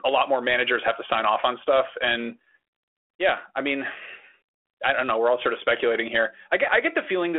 a, lot more managers have to sign off on stuff, and yeah, I mean I don't know. We're all sort of speculating here. I get, I get the feeling that